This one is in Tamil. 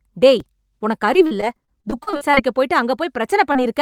டேய் உனக்கு அறிவு இல்ல. துக்கம் விசாரிக்கப் போயிட்டு அங்கப் போய், பெரச்சன பண்ணிருக்க.